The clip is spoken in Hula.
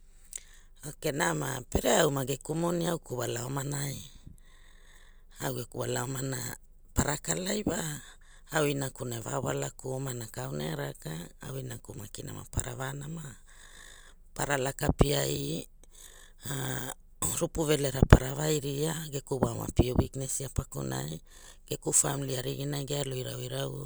Okei nama pere au ma geku moni au geku wala omanai, au geku wala omana para kala iwa au inakna e vawalakuo omana e raka au inaku makina ma para va nama, para laka piai rupu velena para vai ria geku wa oma pie witnesia paknai gek famili ariginai ge al irau irau o